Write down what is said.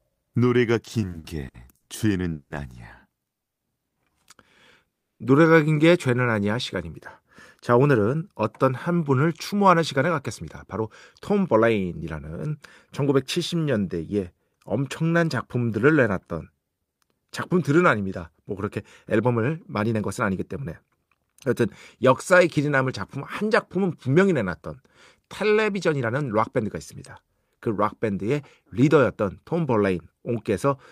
노래가 긴 게 죄는 아니야. 노래가 긴 게 죄는 아니야 시간입니다. 자, 오늘은 어떤 한 분을 추모하는 시간을 갖겠습니다. 바로 톰벌라인이라는 1970년대에 엄청난 작품들을 내놨던 작품들은 아닙니다. 뭐 그렇게 앨범을 많이 낸 것은 아니기 때문에. 여튼 역사의 길이 남을 작품 한 작품은 분명히 내놨던 텔레비전이라는 락 밴드가 있습니다. 그 락밴드의 리더였던 톰 볼레인 온께서